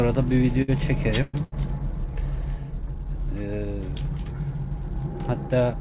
da bir video çekerim. Ee, hatta